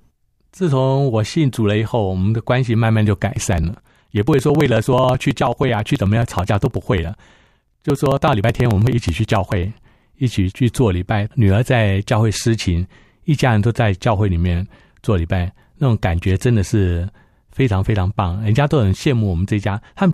自从我信主了以后，我们的关系慢慢就改善了，也不会说为了说去教会啊，去怎么样吵架都不会了，就说到礼拜天我们会一起去教会，一起去做礼拜。女儿在教会施情。一家人都在教会里面做礼拜，那种感觉真的是非常非常棒。人家都很羡慕我们这家，他们